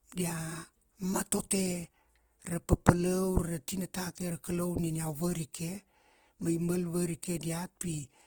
dia matote ra papala ure ra tinata kai ra kalau nin iau varike ma i mal varike diat pi